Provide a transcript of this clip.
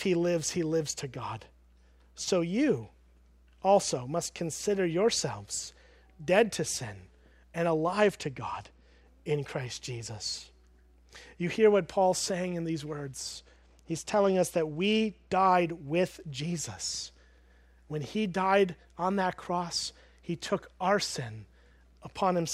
he lives, he lives to God. So you also must consider yourselves dead to sin and alive to God in Christ Jesus. You hear what Paul's saying in these words. He's telling us that we died with Jesus. When he died on that cross, he took our sin upon